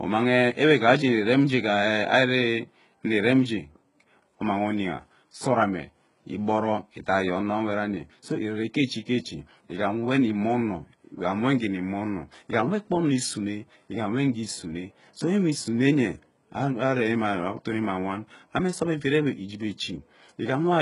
immang ee ewe ighaha igee nni irem aghi ari mmi rem uge uma oyiha igboro edai ye ono we rai nye so irere ke chi ke chi igham we wma ono igham we igegehima igham we ekpa ono isune igham we igenesune so ewe isuneye atonime awan ame soap evid ewe igebe echi igham we